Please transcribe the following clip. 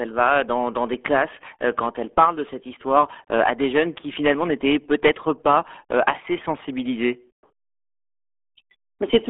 elle va dans, des classes, quand elle parle de cette histoire à des jeunes qui finalement n'étaient peut-être pas assez sensibilisés Mais c'est